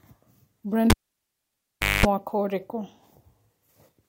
Brenda mũaka ũrikũ